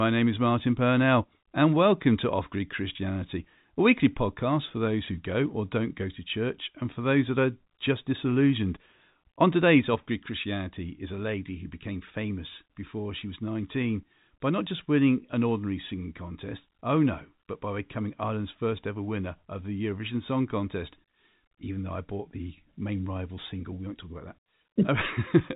my name is Martin Purnell, and welcome to Off Grid Christianity, a weekly podcast for those who go or don't go to church and for those that are just disillusioned. On today's Off Grid Christianity is a lady who became famous before she was 19 by not just winning an ordinary singing contest, oh no, but by becoming Ireland's first ever winner of the Eurovision Song Contest. Even though I bought the main rival single, we won't talk about that.